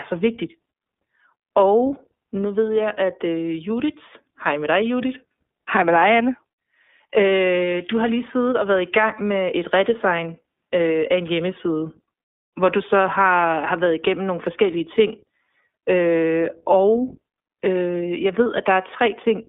så vigtigt. Og nu ved jeg, at øh, Judith, hej med dig Judith. Hej med dig Anne. Øh, du har lige siddet og været i gang med et redesign øh, af en hjemmeside, hvor du så har, har været igennem nogle forskellige ting. Øh, og øh, jeg ved, at der er tre ting,